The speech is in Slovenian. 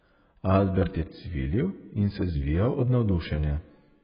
Albert je cvilil in se zvijal od navdušenja.